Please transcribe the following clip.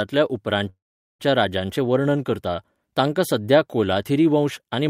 उपरांतच्या राजांचें वर्णन करता, तांकां सध्या कोलाथिरी वंश आनी